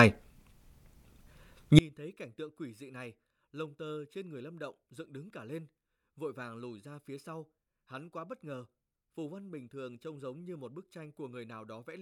Nhìn thấy cảnh tượng quỷ dị này, lông tơ trên người Lâm Động dựng đứng cả lên, vội vàng lùi ra phía sau. Hắn quá bất ngờ, phù văn bình thường trông giống như một bức tranh của người nào đó vẽ